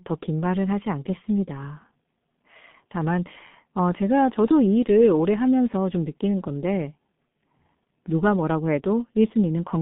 더 긴 말은 하지 않겠습니다. 다만, 어, 제가 저도 이 일을 오래 하면서 좀 느끼는 건데, 누가 뭐라고 해도 1순위는